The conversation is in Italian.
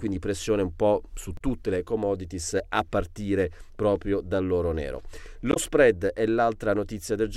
quindi pressione un po' su tutte le commodities a partire proprio dall'oro nero. Lo spread è l'altra notizia del